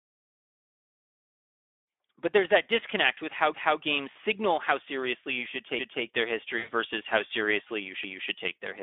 but there's that disconnect with how games signal how seriously you should take their history versus how seriously you should take their